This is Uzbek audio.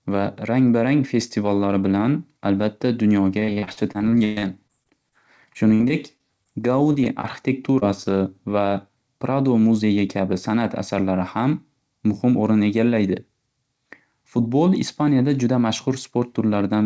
va rang-barang festivallari bilan albatda dunyoga yaxshi tanilgan. Shuningdek Gaudi arxitekturasi va Prado muzeyi kabi san'at asarlari ham muxim o'rin egallaydi. Fudbol Ispaniyada juda mashxur sport turlaridan